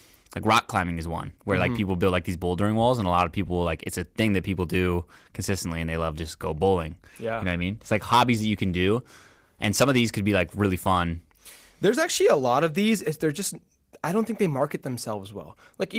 like rock climbing is one where mm-hmm. like people build like these bouldering walls and a lot of people like it's a thing that people do consistently and they love just go bowling. Yeah. You know what I mean? It's like hobbies that you can do. And some of these could be like really fun there's actually a lot of these. They're just, I don't think they market themselves well. Like